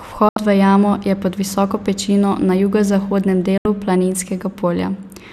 Vhod v jamo je pod visoko pečino na jugozahodnem delu Planinskega polja.